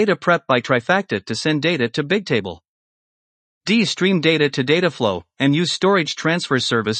Dataprep by Trifacta to send data to Bigtable. D stream data to Dataflow, and use storage transfer service